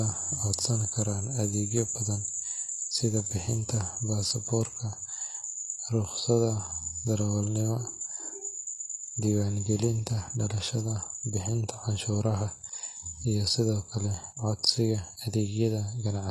codsan karaan adeegyo badan sida bixinta baasaboorka, rukhsadda darawalnimada, diiwaangelinta dhalashada, bixinta canshuuraha, iyo sidoo kale codsiga adeegyada ganacsi.